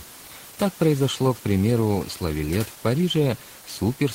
Так произошло, к примеру, с Лавилет в Париже